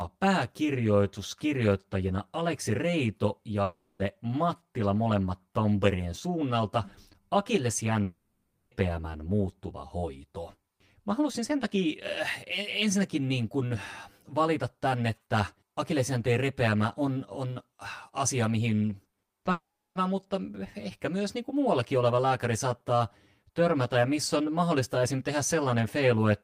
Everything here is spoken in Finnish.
pääkirjoitus kirjoittajina Aleksi Reito ja Ville Mattila molemmat Tampereen suunnalta Akillesjänteen repeämän muuttuva hoito. Mä halusin sen takia äh, ensinnäkin niin kun valita tänne, että akillesjänteen repeämä on, on asia, mihin päivystävä, mutta ehkä myös niin kuin muuallakin oleva lääkäri saattaa törmätä, ja missä on mahdollista esimerkiksi tehdä sellainen feilu,